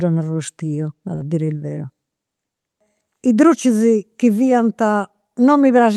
arrustiu, a dire il vero. I drucis chi fiant non mi praxint